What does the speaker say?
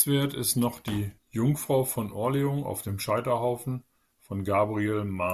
ist noch die „Jungfrau von Orleans auf dem Scheiterhaufen“ von Gabriel Mar.